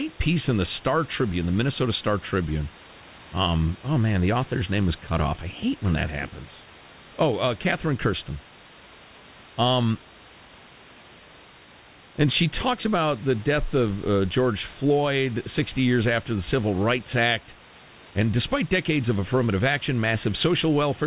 piece in the Star Tribune, the Minnesota Star Tribune, um, oh man, the author's name was cut off. I hate when that happens. Oh, uh, Katherine Kersten. Um, and she talks about the death of uh, George Floyd 60 years after the Civil Rights Act. And despite decades of affirmative action, massive social welfare